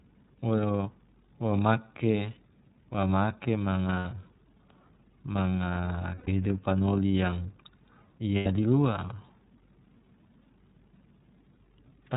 wo make wa ma ake manga manga kehidupan oli yang i adil ua